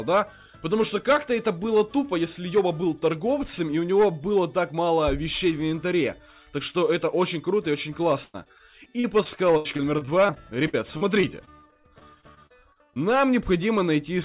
да? Потому что как-то это было тупо, если Йоба был торговцем, и у него было так мало вещей в инвентаре. Так что это очень круто и очень классно. И по скалочке номер два. Ребят, смотрите. Нам необходимо найти